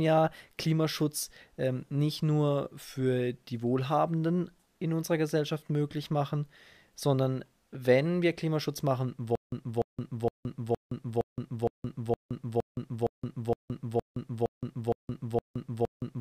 ja Klimaschutz ähm, nicht nur für die Wohlhabenden in unserer Gesellschaft möglich machen, sondern wenn wir Klimaschutz machen wollen